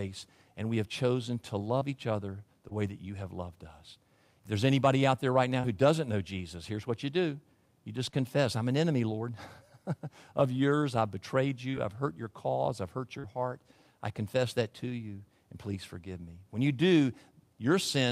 grace, and we have chosen to love each other the way that you have loved us. If there's anybody out there right now who doesn't know Jesus, here's what you do you just confess, I'm an enemy, Lord. of yours. I've betrayed you. I've hurt your cause. I've hurt your heart. I confess that to you, and please forgive me. When you do, your sins